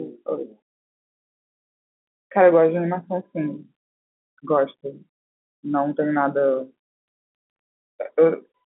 Cara, eu gosto de animação, sim. Gosto. Não tenho nada. Eu,